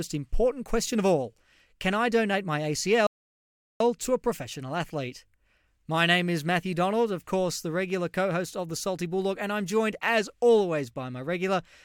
important question of all Can I donate my ACL to a professional athlete? My name is Matthew Donald, of course, the regular co host of The Salty Bulldog, and I'm joined, as always, by my regular,